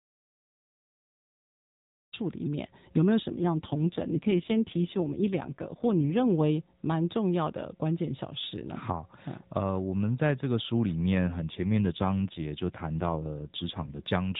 述里面有没有什么样同整？你可以先提起我们一两个，或你认为蛮重要的关键小事呢？好，呃，我们在这个书里面很前面的章节就谈到了职场的僵